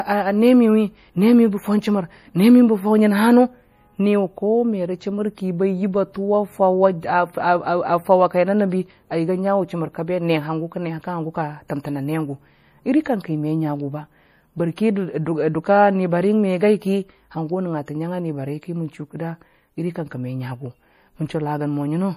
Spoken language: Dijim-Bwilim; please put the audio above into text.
a nəmiyʊwi nəmʊyʊ ba faʊ chamar nəmiyʊ ba faʊ nganhana yi a tʊ afaʊ aa kaina nabbi ba ngawə chamar kika bə a nə go hangʊ a tamtana nəəngʊwi iri kankə mə ngagʊ ba barki dʊk dʊ dʊkka nibariyan mə gai ki hangʊ ka nangnga tan ngan a nibariyagʊ iri kankə mə ngagʊ man chalagan mo ngamo